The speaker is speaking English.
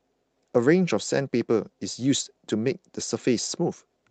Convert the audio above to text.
a range of sandpaper is used to make the surface smooth